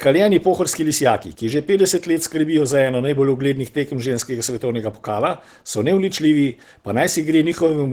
Prekaljeni pohorski lisjaki, ki že petdeset let skrbijo za eno najbolj uglednih tekem ženskega svetovnega pokala, so neuničljivi, pa najsi gre njihovemu